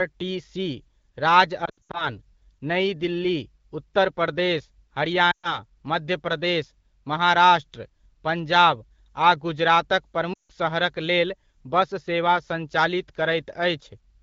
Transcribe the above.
राजस्थान, नइ दिल्ली, उत्तर प्रदेश, हरियाणा, मध्य प्रदेश, महाराष्ट्र, पंजाब आ गुजरातक प्रमुख शहरक लेल बस सेवा सञ्चालित करैत अछि।